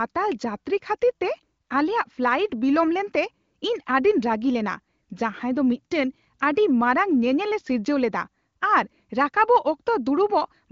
ᱢᱟᱛᱟᱞ ᱡᱟᱛᱨᱤ ᱠᱷᱟᱹᱛᱤᱨᱛᱮ ᱟᱞᱮᱭᱟᱜ ᱯᱷᱟᱞᱟᱭᱤᱴ ᱵᱤᱞᱚᱢ ᱞᱮᱱᱛᱮ ᱤᱧ ᱟᱹᱰᱤᱧ ᱨᱟᱹᱜᱤ ᱞᱮᱱᱟ ᱡᱟᱦᱟᱸᱭ ᱫᱚ ᱢᱤᱫᱴᱟᱝ ᱟᱹᱰᱤ ᱢᱟᱨᱟᱝ ᱧᱮᱱᱮᱞᱮ ᱥᱤᱨᱡᱟᱹᱣ ᱞᱮᱫᱟ ᱟᱨ ᱨᱟᱠᱟᱵᱚᱜ ᱚᱠᱛᱚ ᱫᱩᱲᱩᱵᱚᱜ